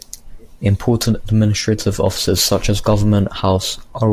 Important administrative offices such as Government House are